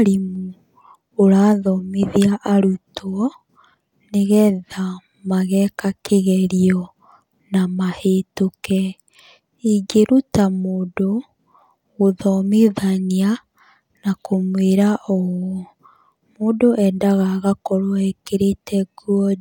mwarimũ ũrathomithia arutwo, nĩgetha mageka kĩgerio na mahetũke. Ingĩruta mũndũ gũthomithania, na kũmũĩra ũũ, mũndũ endaga agakorwo ekĩrĩte nguo